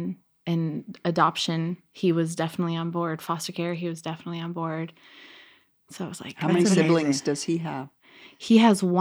and and adoption. He was definitely on board. Foster care, he was definitely on board. So I was like, how many siblings does he have? he has one